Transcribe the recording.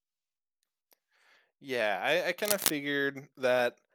Yeah, I, I kind of figured that